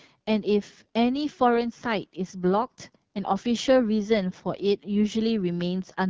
and if any foreign site is blocked an official reason for it usually remains